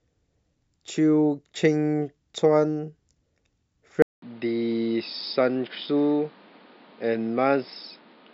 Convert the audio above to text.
Chew Kheng Chuan Fred De and Mavis